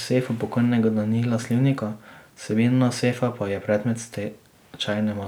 sefu pokojnega Danila Slivnika, vsebina sefa pa je predmet stečajne